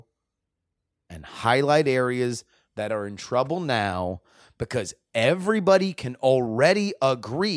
and highlight areas that are in trouble now because everybody can already agree